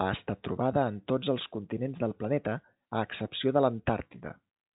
Ha estat trobada en tots els continents del planeta a excepció de l'Antàrtida.